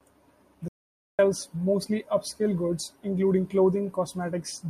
The sells mostly upscale goods, including clothing, cosmetics,